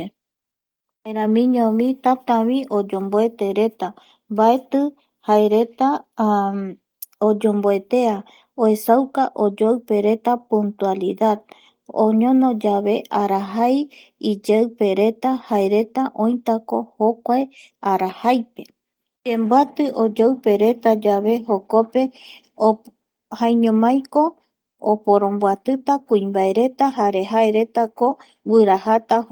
jaeramiñovi tantavi oyemboetereta mabeti jaereta oyomboetea oesauka oyoupereta puntualidad oñono yave arajai iyeipeyavereta jaereta oitako jokuae arajaipe yemboati oyaporetayave jokope jaeñomaiko oporomboatita kuimbaereta jaeretako guirajata